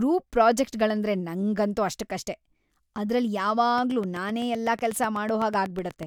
group ಪ್ರಾಜೆಕ್ಟ್‌ಗಳಂದ್ರೆ ನಂಗಂತೂ ಅಷ್ಟಕ್ಕಷ್ಟೇ; ಅದ್ರಲ್ಲಿ ಯಾವಾಗ್ಲೂ ನಾನೇ ಎಲ್ಲಾ ಕೆಲ್ಸ ಮಾಡೋಹಾಗ್‌ ಆಗ್ಬಿಡತ್ತೆ,